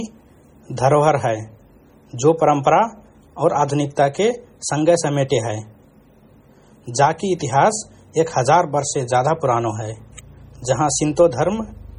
धरोहर हए, जो परंपरा और आधुनिकताके सँगए समेटे हए । जाकि इतिहास एक हजार वर्षसे जाधा पुरानो हए, जहाँ शिन्तो धर्म